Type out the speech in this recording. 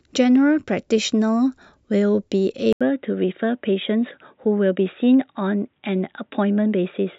general practitioners will be able to refer patients who will be seen on an appointment basis